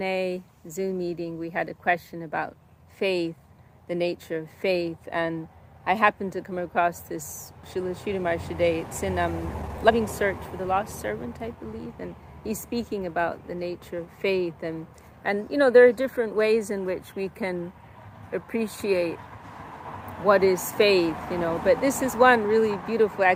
Q&A Zoom meeting, we had a question about faith, the nature of faith, and I happened to come across this Srila Sridhar today. It's in um, Loving Search for the Lost Servant, I believe, and he's speaking about the nature of faith. And, and you know, there are different ways in which we can appreciate what is faith, you know. But this is one really beautiful